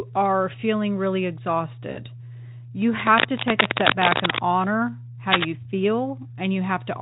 are feeling really exhausted, you have to take a step back and honor how you feel and you have to